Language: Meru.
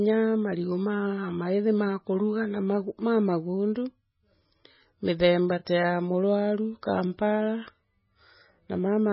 kinya marigu jamaithi ja kuruga, na mamagundu, mithemba tee murwaru, kampala, na ma